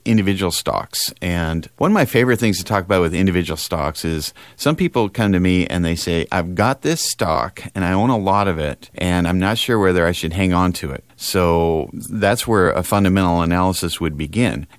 individual stocks. And one of my favorite things to talk about with individual stocks is some people come to me and they say, I've got this stock and I own a lot of it and I'm not sure whether I should hang on to it. So that's where a fundamental analysis would begin.